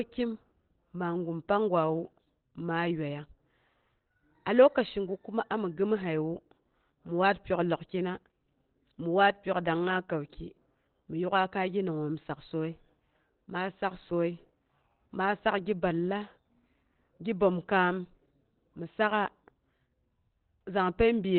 kyem ma gwayewu panggwawu aa yuaiyong. A lokaci gu kuma ami gɨəmushewu, mi waat pyok lokkina, mi waat pyok dangnga kanki, mi yuk'a kai gi nangngoom aksoi'i maa saksoii, ma sak gi balla, gi bəom kaam, mi sak'ar zangpəi